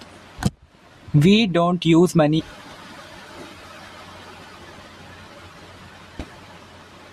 We don't use money